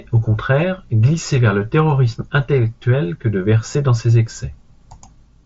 au contraire, glisser vers le terrorisme intellectuel que de verser dans ces excès.